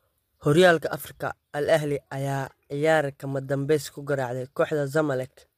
Xooryalka afrika : Al Ahly ayaa coyaar kama danbesta ku garaacday kooxda Zamalek